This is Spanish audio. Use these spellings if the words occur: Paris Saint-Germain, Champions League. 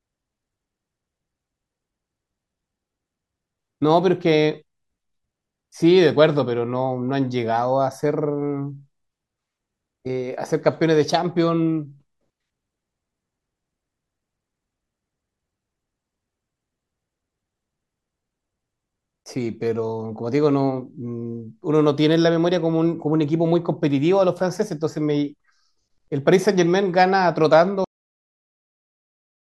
No, pero es que sí, de acuerdo, pero no, no han llegado a ser, eh, a ser campeones de Champions. Sí, pero como te digo, no, mm, uno no tiene en la memoria como un, como un equipo muy competitivo a los franceses, entonces me, el Paris Saint-Germain gana trotando francesa